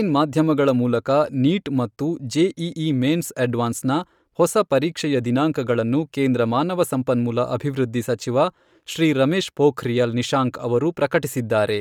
ಮಾಧ್ಯಮಗಳ ಮೂಲಕ ನೀಟ್ ಮತ್ತು ಜೆಇಇ ಮೇನ್ಸ್ ಅಡ್ವಾನ್ಸ್ನ ಹೊಸ ಪರೀಕ್ಷೆಯ ದಿನಾಂಕಗಳನ್ನು ಕೇಂದ್ರ ಮಾನವ ಸಂಪನ್ಮೂಲ ಅಭಿವೃದ್ಧಿ ಸಚಿವ ಶ್ರೀ ರಮೇಶ್ ಪೋಖ್ರಿಯಲ್ ನಿಶಾಂಕ್ ಅವರು ಪ್ರಕಟಿಸಿದ್ದಾರೆ.